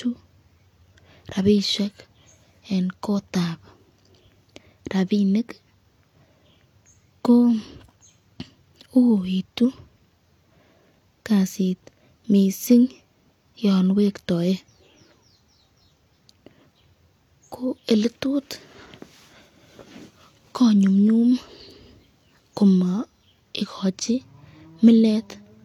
rapisiek en kotab rapinik, koo uitu kasit missing yon wektoi, koo ele tot konyumnyum komo ikochi millet